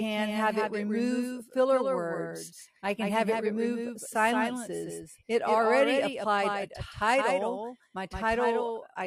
can have it remove filler words. I can have it remove silences. It already applied a title. My title,